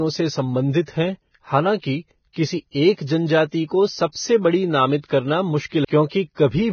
से संबंधित हैं, हालांकि, किसी एक जनजाति को सबसे बड़ी नामित करना मुश्किल क्योंकि कभी